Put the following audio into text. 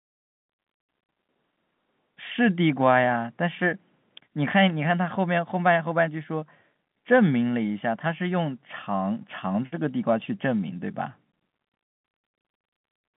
是地瓜呀，但是你看，你看他后面后半后半句说，证明了一下，他是用尝尝这个地瓜去证明，对吧？